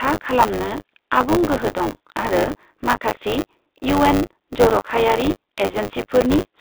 खालामनो आबुं गोहो दं आरो माखासे इउएन जर'खायारि एजेन्सिफोरनि